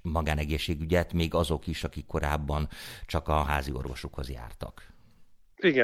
magánegészségügyet, még azok is, akik korábban csak a házi orvosukhoz jártak. Igen,